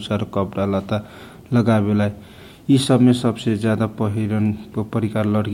अनुसार कपडा लगावेला यि सब मे सबसे ज्यादा पहिरन लड़की